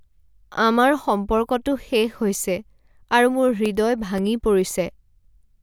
আমাৰ সম্পৰ্কটো শেষ হৈছে আৰু মোৰ হৃদয় ভাঙি পৰিছে।